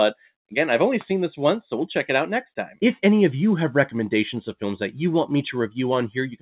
Again, I've only seen this once, so we'll check it out next time. If any of you have recommendations of films that you want me to review on here, you can